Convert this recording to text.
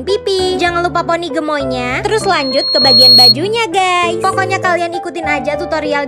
pipi. Jangan lupa poni gemoynya. Terus lanjut ke bagian bajunya guys. Pokoknya kalian ikutin aja tutorial